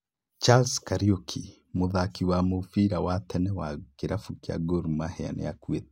Charles Kariuki: Mũthaki wa mũbira wa tene wa kĩrabu kĩa Gor Mahia nĩ akuĩte